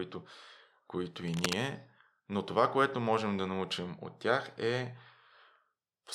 които, които и ние. Но това, което можем да научим от тях е